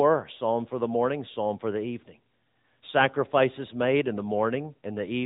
4, psalm for the morning, psalm for the evening sacrifices made in the morning, in the